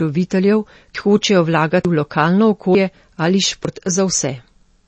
pokroviteljev, ki hočejo vlagati v lokalno okolje ali šport za vse.